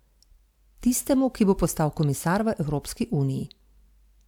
Tistemu, ki bo postal komisar v Evropski uniji.